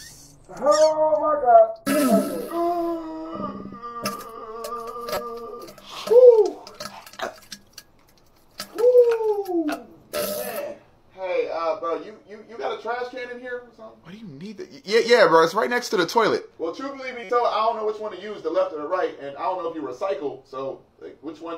Oh my God. you, you, you got a trash can in here or something? What do you need? That? Yeah, yeah, bro. It's right next to the toilet. Well, truthfully be told, I don't know which one to use, the left or the right, and I don't know if you recycle. So, like, which one